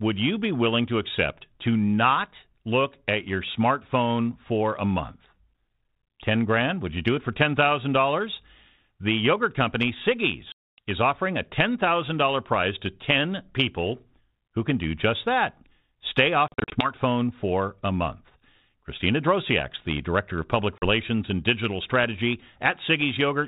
would you be willing to accept to not look at your smartphone for a month? 10 grand? Would you do it for $10,000? The yogurt company siggi's is offering a $10,000 prize to 10 people who can do just that stay off their smartphone for a month. Kristina Drociak, the Director of Public Relations and Digital Strategy at siggi's Yogurt,